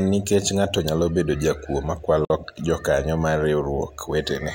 nikech ng'ato nyalo bedo jakuo makwalo jokanyo mar riwruok wetene